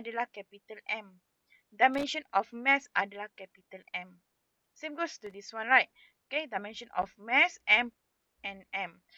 adalah capital M. Dimension of mass adalah capital M. Same goes to this one, right? Okay, dimension of mass, M and M.